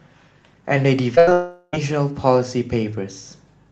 and they develop initial policy papers